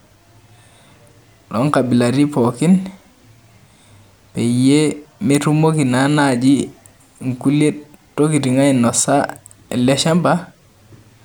oonkabilaitin pookin peyie metumoki naa naaji nkulie tokitin ainasa ele shamba